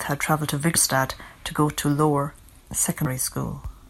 had traveled to Vigrestad to go to lower secondary school.